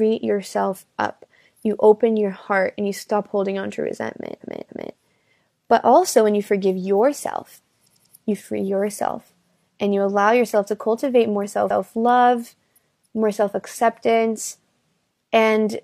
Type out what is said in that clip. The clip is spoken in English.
free yourself up. You open your heart and you stop holding on to resentment. But also, when you forgive yourself, you free yourself and you allow yourself to cultivate more self love, more self acceptance, and